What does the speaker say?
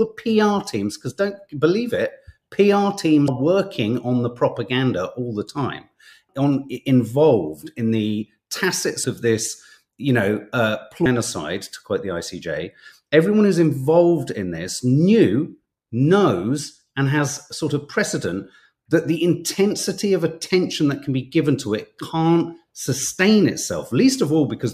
the PR teams, because don't believe it, PR teams working on the propaganda all the time. on involved in the tacit of this, you know, uh, genocide, to quote the ICJ, everyone who's involved in this knew, knows, and has sort of precedent that the intensity of attention that can be given to it can't sustain itself, least of all because